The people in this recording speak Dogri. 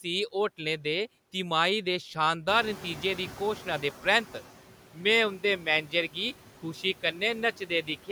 होटलै दे तिमाही दे शानदार नतीजें दी घोशना दे परैंत्त में उं'दे मैनेजर गी खुशी कन्नै नचदे दिक्खेआ।